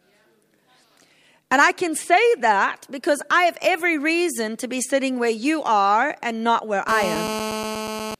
and I can say that because I have every reason to be sitting where you are and not where I am.